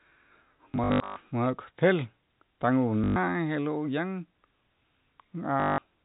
mo'nok mo'nok t'el tan una' je'lo' yan aj